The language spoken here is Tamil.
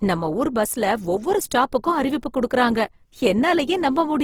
நம்ம ஊர் பஸ்ல ஒவ்வொரு ஸ்டாப்புக்கும் அறிவிப்பு குடுக்குறாங்க, என்னாலயே நம்ப